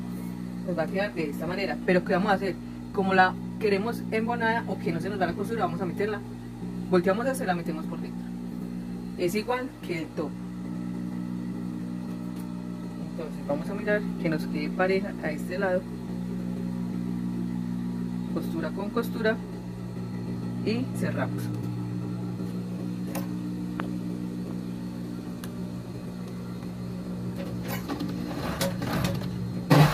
Nos va a quedar de esta manera, pero ¿qué vamos a hacer? Como la queremos embonada o que no se nos da la costura, vamos a meterla. Volteamos hacia la metemos por dentro. Es igual que el topo entonces vamos a mirar que nos quede pareja a este lado costura con costura y cerramos